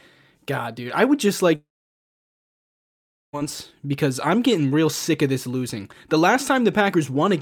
God, dude, I would just like once because I'm getting real sick of this losing. The last time the Packers won a